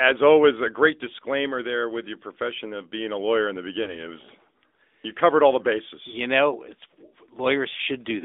as always, a great disclaimer there with your profession of being a lawyer in the beginning. It was you covered all the bases. You know, lawyers should do